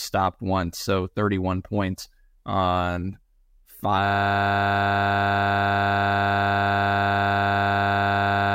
stopped once, so 31 points on five, last